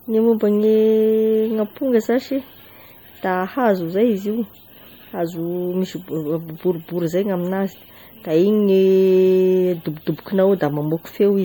Gne momba gne gn'aponga zashy, da hazo zay izy io, hazo misy bo- boribory zay aminazy, da igny gne adobodobokinao ao da mamoaky feo